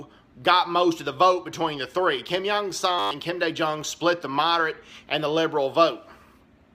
got most of the vote between the three. Kim Young Sam and Kim Dae Jung split the moderate and the liberal vote.